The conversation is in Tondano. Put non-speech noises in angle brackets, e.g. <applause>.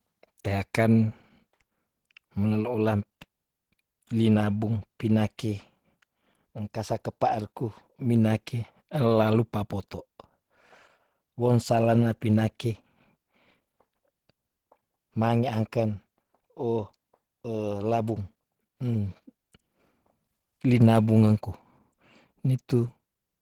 Teaken, mengelouan linabung pinake engkasa kepaarku minake ellalupapoto, wongsalana pinake, mangeangken oh <hesitation> labung <hesitation> linabungengku nitu